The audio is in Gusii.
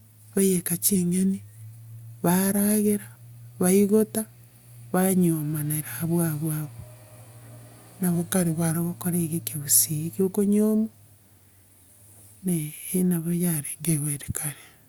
baiyeka ching'eni, baragera, baigota, banyiomanera abwo abwo abwo. Nabo kare bare gokora igo ekegusii kia okonyiomwa, na nabo yarenge iga eria kare.